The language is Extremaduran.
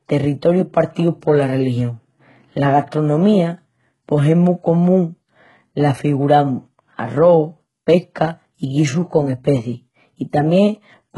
territorius partíus pola religión. La gastronomía pos es mu comu mo-la figuramus: arros, pesca i guisus con especis. I tamién